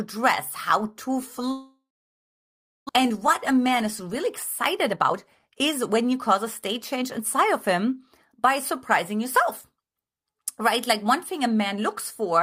dress, how to flirt, and what a man is really excited about is when you cause a state change inside of him by surprising yourself. Right? Like one thing a man looks for,